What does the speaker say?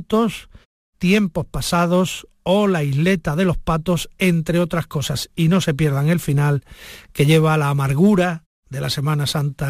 lotos, Tiempos pasados o la isleta de los patos, entre otras cosas. Y no se pierdan el final, que lleva a la amargura de la Semana Santa